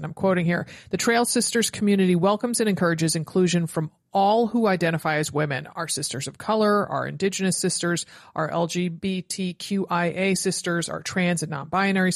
I'm quoting here, the Trail Sisters community welcomes and encourages inclusion from all who identify as women, our sisters of color, our indigenous sisters, our LGBTQIA sisters, our trans and non-binary